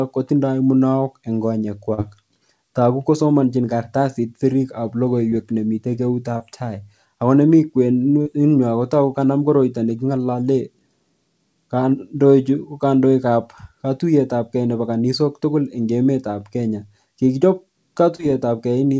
kotindoo munaok eng konyekwak toku kosomonjin kartasit sirikap logoiwek nemi eng eutap tai ako nemii kwenunywan kotokuk kanam koroito neking'ololen kandoichu ko kandoikap katuiyetapge ne po kanisok tugul eng emetap Kenya kikichop katuiyetapge inito